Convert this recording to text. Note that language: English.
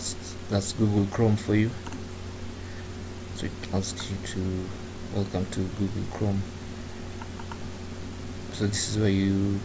that's Google Chrome for you so it asks you to welcome to Google Chrome so this is where you